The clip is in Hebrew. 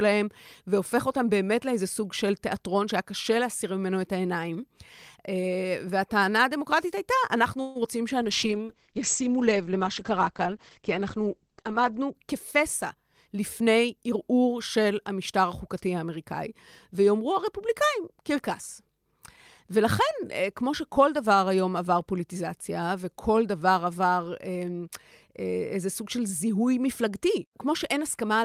שלהם, והופך אותם באמת לאיזה סוג של תיאטרון שהיה קשה להסיר ממנו את העיניים. אה, והטענה הדמוקרטית הייתה, אנחנו רוצים שאנשים ישימו לב למה שקרה כאן, כי אנחנו עמדנו כפסע לפני ערעור של המשטר החוקתי האמריקאי, ויאמרו הרפובליקאים, קרקס. ולכן, אה, כמו שכל דבר היום עבר פוליטיזציה, וכל דבר עבר אה, אה, איזה סוג של זיהוי מפלגתי, כמו שאין הסכמה